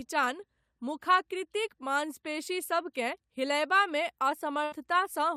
पहिचान मुखाकृतिक मांसपेशीसभकेँ हिलयबामे असमर्थतासँ